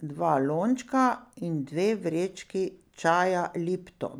dva lončka in dve vrečki čaja Lipton.